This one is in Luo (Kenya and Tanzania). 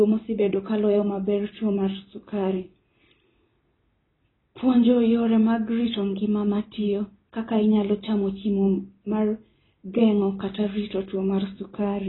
mosebedo kaloyo maber tuo mar sukari. Puonjo yore mag rito ngima matiyo kaka inyalo chamo chiemo mar gengo kata rito tuo mar sukari